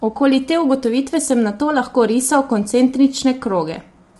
Okoli te ugotovitve sem nato lahko risal koncentrične kroge.